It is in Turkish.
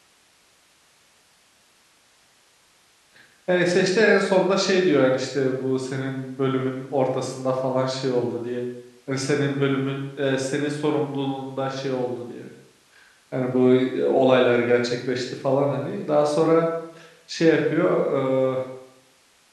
Neyse işte en sonunda şey diyor yani işte bu senin bölümün ortasında falan şey oldu diye. Yani senin bölümün e, senin sorumluluğunda şey oldu diye. Yani bu e, olaylar gerçekleşti falan hani. Daha sonra şey yapıyor e,